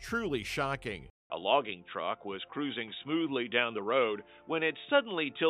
truly shocking. A logging truck was cruising smoothly down the road when it suddenly